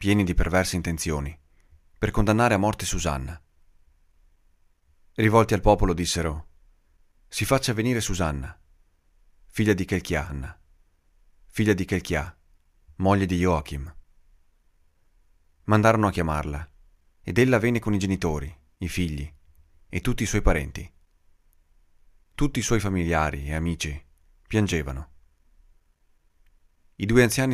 pieni di perverse intenzioni, per condannare a morte Susanna. Rivolti al popolo dissero, si faccia venire Susanna, figlia di Kelchia, moglie di Joachim. Mandarono a chiamarla, ed ella venne con i genitori, i figli e tutti i suoi parenti. Tutti i suoi familiari e amici piangevano. I due anziani